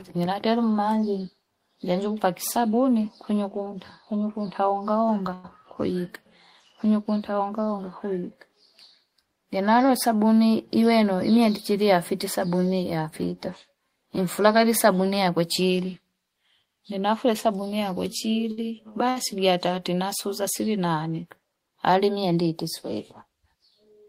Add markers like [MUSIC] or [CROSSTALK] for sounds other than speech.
[NOISE] natelu mmanze yanjupa kisabuni kunyunta kunyuntaonga onga kuika, kwenye kuita inga onga huika ninalo isabuni iweno ina chilia fiti sabuni ya fiita inflaka sabuni ya kwe chiili inafule sabuni yakwe chili basi liya tatenasuza sijui naanika alimienditi sweka.